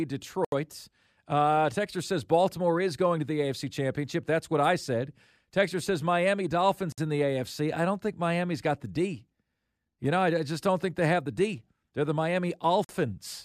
Detroit. Uh, Texter says Baltimore is going to the AFC championship. That's what I said. Texter says Miami Dolphins in the AFC. I don't think Miami's got the D. You know, I, I just don't think they have the D. They're the Miami Dolphins.